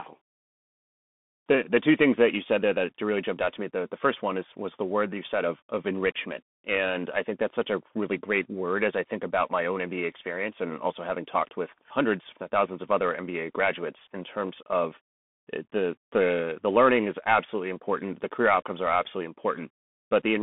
level the the two things that you said there that really jumped out to me. The the first one is was the word that you said of of enrichment, and I think that's such a really great word as I think about my own MBA experience and also having talked with hundreds, thousands of other MBA graduates in terms of eh, the the the learning is absolutely important. The career outcomes are absolutely important, but the